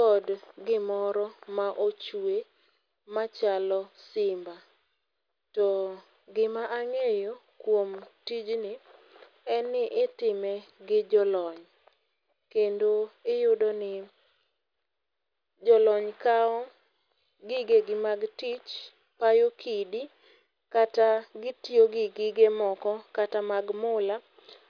kod gimoro ma ochwe machalo simba. To gima ang'eyo kuom tijni en ni itime gi jolony. Kendo iyudo ni jolony kawo gige gi mag tich, payo kidi kata gitiyo gi gige moko kata mag mola